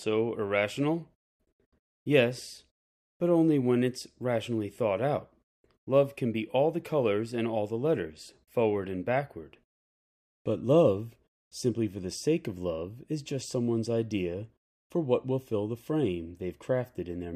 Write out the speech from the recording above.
also irrational? Yes, but only when it's rationally thought out. Love can be all the colors and all the letters, forward and backward. But love, simply for the sake of love, is just someone's idea for what will fill the frame they've crafted in their